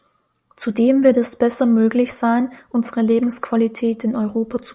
Zudem wird es besser möglich sein, unsere Lebensqualität in Europa zu